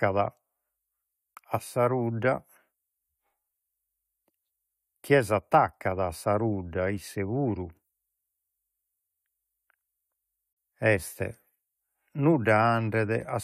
rudda chie s'attaccat a sa rudda isse puru est nudda, andet